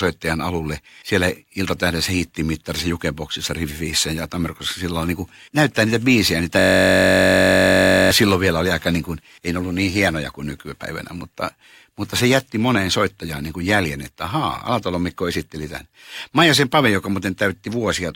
soittajan alulle siellä iltatähdessä hittimittarissa, jukeboksissa, riviviissä ja tammerkossa silloin niin kuin näyttää niitä biisejä, niitä silloin vielä oli aika niin kuin, ei ollut niin hienoja kuin nykypäivänä, mutta mutta se jätti moneen soittajaan niin kuin jäljen, että ahaa, Alatalo Mikko esitteli tämän. Maija sen Pave, joka muuten täytti vuosia